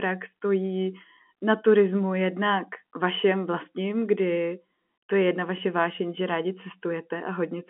Prague stojí na turismu jednak vašem vlastním, kdy to je jedna vaše vášeň, že rádi cestujete a hodně